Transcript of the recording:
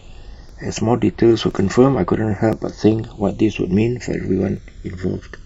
as more details were confirmed I couldn't help but think what this would mean for everyone involved